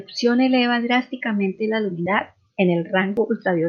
erupción eleva drásticamente la luminosidad en el rango